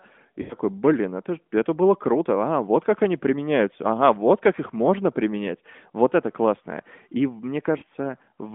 и такой, блин, это, это было круто, а, вот как они применяются, ага, вот как их можно применять, вот это классное. И мне кажется,